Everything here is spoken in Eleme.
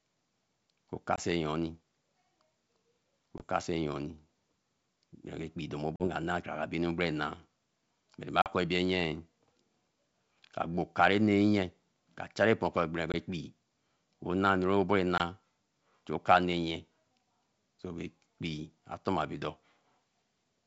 okase nyoni okase nyoni bereka ekpi domobo nnãa ganãa bere naa bere bàa còo ebie nye a gbo oka bi ne mye ka Clarepa ko be kporebekpi bo na nu be não chu okaa nne ye so ba ekpi atoma bedo.